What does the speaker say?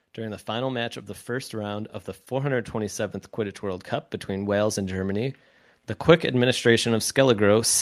during the final match of the first round of the 427th Quidditch World Cup between Wales and Germany, the quick administration of Skelegro saved